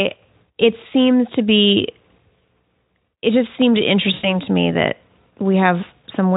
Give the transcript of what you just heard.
okay. it seems to be it just seemed interesting to me that we have some